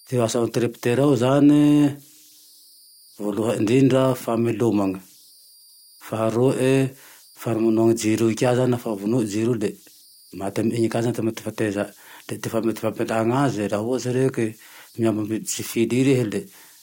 Ty asan'ny anteriptera io zane, voalohany indrindra famelomagne. Faharoa famonoa jiro io ka naho fa ho vonoagne jiro io le maty amin'iny ka zane ty ahafatezany. Ty fampetahan'azy lafa hoatsy reke miha mampilitsy fily i rehe le